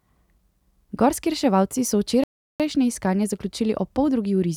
Gorski reševalci so včerajšnje iskanje zaključili ob pol drugi uri